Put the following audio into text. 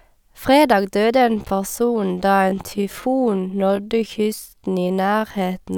Fredag døde en person da en tyfon nådde kysten i nærheten